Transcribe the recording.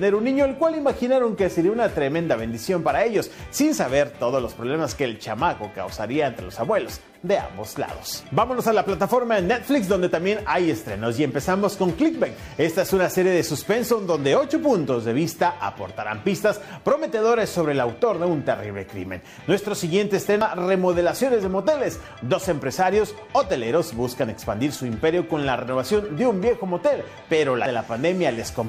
tener un niño el cual imaginaron que sería una tremenda bendición para ellos, sin saber todos los problemas que el chamaco causaría entre los abuelos, de ambos lados. Vámonos a la plataforma de Netflix donde también hay estrenos y empezamos con Clickbait. Esta es una serie de suspenso donde ocho puntos de vista aportarán pistas prometedoras sobre el autor de un terrible crimen. Nuestro siguiente estreno llama Remodelaciones de moteles. Dos empresarios hoteleros buscan expandir su imperio con la renovación de un viejo motel, pero la de la pandemia les